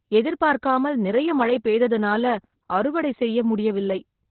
எதிர்பார்க்காமல் நெறைய மழை பெய்ததுனால அறுவடை செய்ய முடியவில்லை